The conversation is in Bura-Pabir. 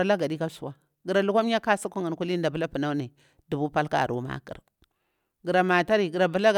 laga gadika suwa. Gra kukwa miya kasulu ngani kulini panauni dubu pal kah aru makar, garah matari, grapal